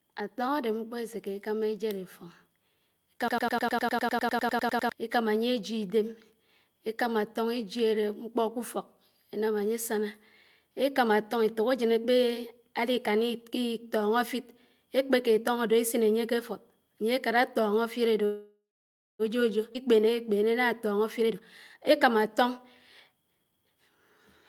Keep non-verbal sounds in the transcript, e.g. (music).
Áfóñ ádé mkpó éséké ékámá éjéd áffóñ, ékámá ékámá ányé éji idém, ékámá áfóñ éjiéd mkpó k'úfók énám ányé ásáná, ékámá áfóǹ étókájén ákpééé álikáná (hesitation) itóñó áfid, ékpéké átóñ ádó ésin ányé k'éfúd ányé kárá átóñó áfid ádó ájójó, ikpénéké kpéné álá tónó áfid ádó Ekámá átóñ.